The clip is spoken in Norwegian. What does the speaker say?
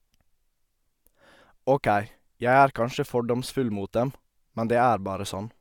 Åkei, jeg er kanskje fordomsfull mot dem, men det er bare sånn.